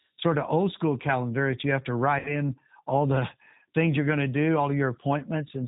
sort of old school calendar that you have to write in all the things you're going to do, all your appointments and